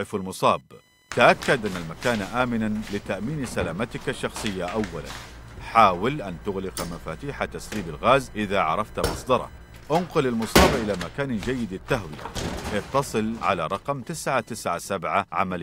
المصاب؟ تأكد أن المكان آمناً لتأمين سلامتك الشخصية أولاً حاول أن تغلق مفاتيح تسريب الغاز إذا عرفت مصدره انقل المصاب إلى مكان جيد التهوية اتصل على رقم 997 عمليات